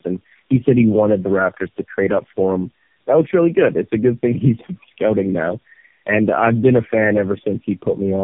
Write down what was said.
and he said he wanted the Raptors to trade up for him. That looks really good. It's a good thing he's scouting now. And I've been a fan ever since he put me